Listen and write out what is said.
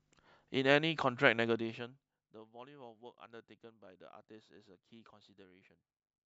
in any contract negotiation the volume of work undertaken by the artiste is a key consideration